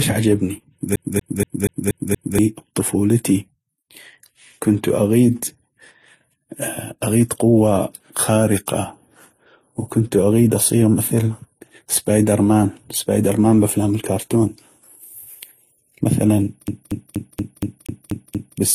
عجبني وذكرني بطفولتي كنتو اغيد ا ا قوة خارقة وكنتو اغيد اصيغ مثل سبايدر مان ، سبايدر مان بأفلام الكارتون مثلا